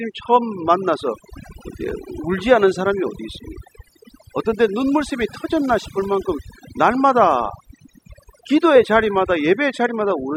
처음 만나서 이렇게 울지 않은 사람이 어디 있습니까? 어떤 때 눈물샘이 터졌나 싶을 만큼 날마다 기도의 자리마다 예배의 자리마다 우는